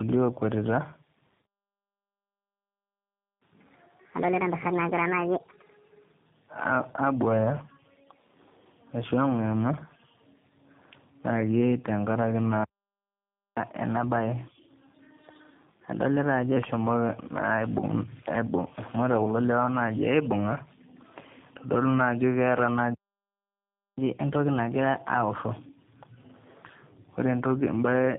ilkulie okwetita, adolita intasati naagira naji ah aabuaya ashu ang'uyana naakee tengarake naa enabaye. Adolita ajo eshomo naa aibung' aibung' eshomoita kulo lewa naji aibung'a eitodolu naajo keata naji entoki nagira aorro. Ore entoki embaye